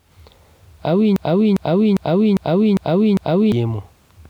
Awinjo chiemo.